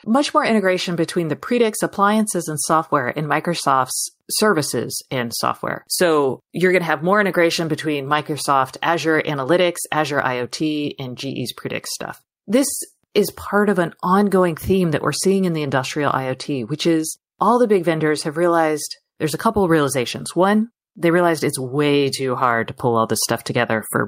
much more integration between the Predix appliances and software in Microsoft's services and software. So you're going to have more integration between Microsoft Azure Analytics, Azure IoT, and GE's Predix stuff. This is part of an ongoing theme that we're seeing in the industrial IoT, which is all the big vendors have realized there's a couple realizations. One, they realized it's way too hard to pull all this stuff together for